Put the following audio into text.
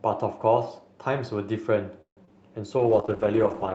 but of course times were different and so was the value of